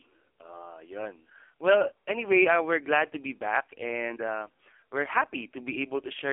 Uh, yun. Well, anyway, uh, we're glad to be back and uh, we're happy to be able to share